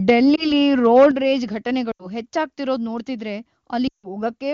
ಡೆಲ್ಲಿಲಿ road rage ಘಟನೆಗಳು ಹೆಚ್ಚಾಗ್ತಿರೋದ್‌ ನೋಡ್ತಿದ್ರೆ ಅಲ್ಲಿಗ್‌ ಹೋಗಕ್ಕೇ